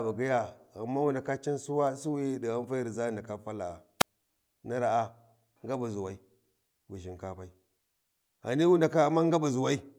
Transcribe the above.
bugyiya ghan ma wu ndaka can suwa suwiyi ɗi ghanfai riʒa ghu ndaka fala gha. Ni raa ngaɓu ʒuwai bu shinkafai, ghani wunka Umman ngaɓu ʒuwai